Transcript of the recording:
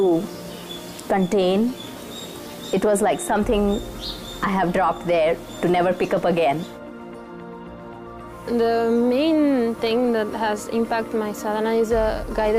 to contain. It was like something I have dropped there to never pick up again. The main thing that has impacted my sadhana is the guided